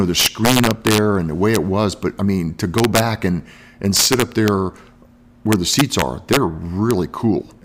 know, the screen up there and the way it was. But I mean, to go back and, and sit up there where the seats are, they're really cool.